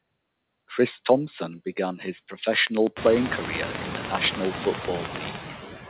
Chris Thompson began his professional playing career in the National Football League.